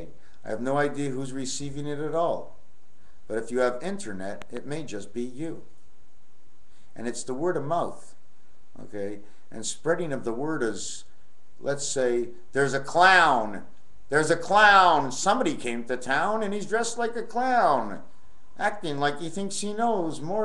I have no idea who's receiving it at all. But if you have internet, it may just be you. And it's the word of mouth, okay? And spreading of the word is, let's say, there's a clown. There's a clown. Somebody came to town and he's dressed like a clown acting like he thinks he knows more